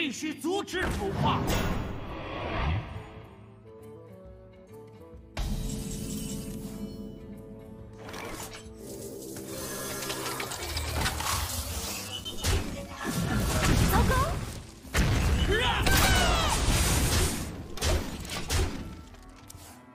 必须阻止腐化。